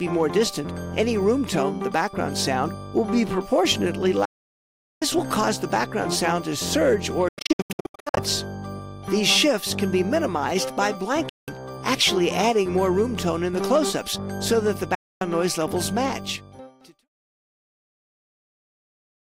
be more distant, any room tone, the background sound, will be proportionately louder. This will cause the background sound to surge or shift on the cuts. These shifts can be minimized by blanketing, actually adding more room tone in the close-ups so that the background noise levels match. To totally eliminate any changes in the background